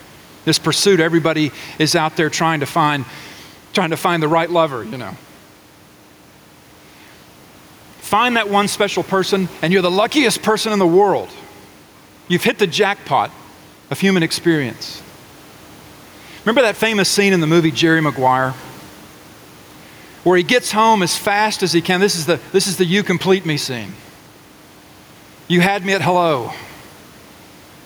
This pursuit, everybody is out there trying to find, trying to find the right lover, you know. Find that one special person, and you're the luckiest person in the world. You've hit the jackpot of human experience. Remember that famous scene in the movie Jerry Maguire? Where he gets home as fast as he can. This is the, this is the you complete me scene. You had me at hello.